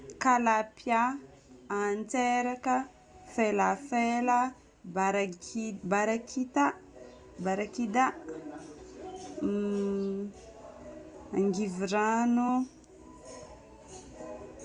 Kalapia, antseraka, felafela, baraki- barakità, varakità, angivirano.